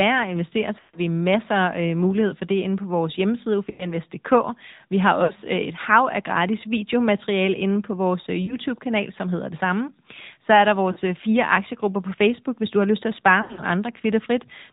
lære at investere, så vi masser af øh, mulighed for det inde på vores hjemmeside, ofelianvest.dk. Vi har også øh, et hav af gratis videomateriale inde på vores YouTube-kanal, som hedder det samme. Så er der vores fire aktiegrupper på Facebook, hvis du har lyst til at spare med nogle andre kvitterfrit.